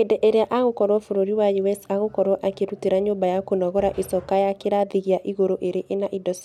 Hĩndĩ ĩrĩa agokorwo bũrũri wa us agokorwo akĩrutĩra nyũmba ya kũnogora icoka ya kĩrathi gĩa igũrũ ĩrĩ ĩna ĩndo